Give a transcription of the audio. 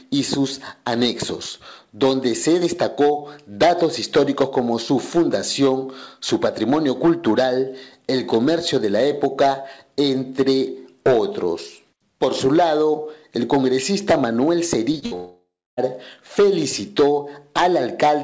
y sus anexos, donde se destacó datos históricos como su fundación, su patrimonio cultural, el comercio de la época, entre otros. Por su lado, el congresista Manuel Cerillo felicitó al alcalde